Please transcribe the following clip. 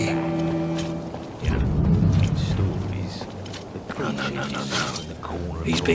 Yeah. Stories. No, no, no, no, no. He's been